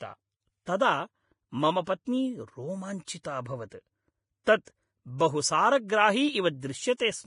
तदा मम पत्नी रोमाञ्चिता अभवत्, तत् बहुसारग्राही इव दृश्यते स्म!